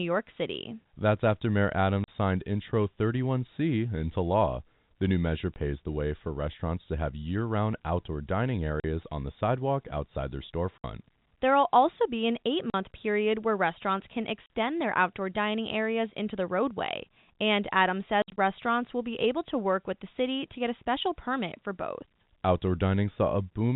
York City. That's after Mayor Adams signed Intro 31C into law. The new measure paves the way for restaurants to have year round outdoor dining areas on the sidewalk outside their storefront. There will also be an eight month period where restaurants can extend their outdoor dining areas into the roadway. And Adams says restaurants will be able to work with the city to get a special permit for both. Outdoor dining saw a boom